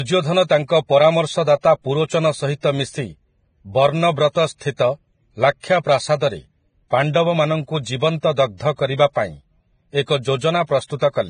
ଦୁର୍ଯ୍ୟୋଧନ ତାଙ୍କ ପରାମର୍ଶଦାତା ପୁରୋଚନ ସହିତ ମିଶି ବର୍ଣ୍ଣବ୍ରତସ୍ଥିତ ଲାକ୍ଷା ପ୍ରାସାଦରେ ପାଣ୍ଡବମାନଙ୍କୁ ଜୀବନ୍ତ ଦଗ୍ଧ କରିବା ପାଇଁ ଏକ ଯୋଜନା ପ୍ରସ୍ତୁତ କଲେ